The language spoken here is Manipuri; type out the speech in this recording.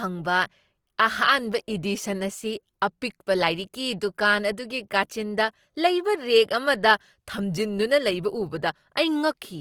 ꯐꯪꯕ ꯑꯍꯥꯟꯕ ꯏꯗꯤꯁꯟ ꯑꯁꯤ ꯑꯄꯤꯛꯄ ꯂꯥꯏꯔꯤꯛꯀꯤ ꯗꯨꯀꯥꯟ ꯑꯗꯨꯒꯤ ꯀꯥꯆꯤꯟꯗ ꯂꯩꯕ ꯔꯦꯛ ꯑꯃꯗ ꯊꯝꯖꯤꯟꯗꯨꯅ ꯂꯩꯕ ꯎꯕꯗ ꯑꯩ ꯉꯛꯈꯤ꯫